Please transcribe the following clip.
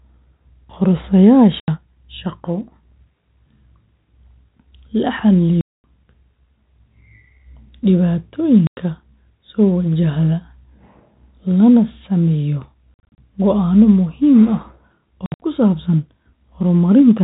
qorshayaasha shaqo, la xaliyo dhibaatooyinka soo wajahda, lana sameeyo go'aano muhiim ah oo ku saabsan horumarinta